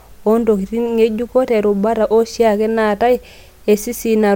oontokiting' ngejuko te rubata oshiake naatae esisi ina